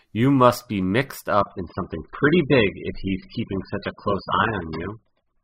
You must be mixed up in something pretty big if he's keeping such a close eye on you.